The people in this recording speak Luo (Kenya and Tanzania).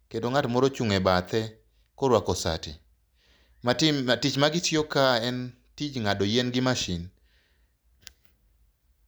kendo ng'ato ochung' e bathe koruako sati. Tich ma gitiyo ka en tich ng'ado yien gi masin.